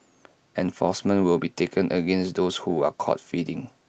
enforcement will be taken against those who are caught feeding